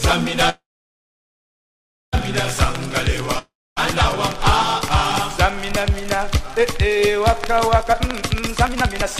zamina mina sangalewa anawam ah ah zamina mina eh eh waka waka mm mm zamina mina